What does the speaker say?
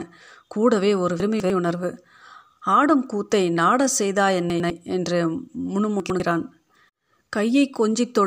கூடவே ஒரு உணர்வு ஆடும் கூத்தை நாட செய்தா என்னை என்று முணுமுணுக்கிறான் கையை கொஞ்சித்